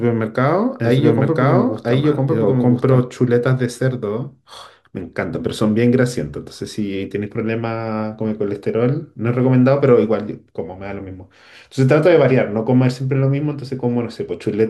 en el supermercado, ahí yo compro porque me gusta más. Yo compro chuletas de cerdo Me encantan pero son bien grasientos. Entonces, si tienes problemas con el colesterol, no es recomendado, pero igual yo como me da lo mismo. Entonces, trato de variar, no comer siempre lo mismo. Entonces, como, no sé, pues chuletas